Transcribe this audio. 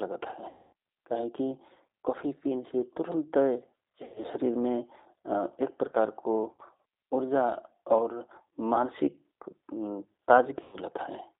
लागत हए । काहे कि कफि पिन्से तुरन्तय शरिरमे एक प्रकारको उर्जा और मानसिक ताजगी मिलत हए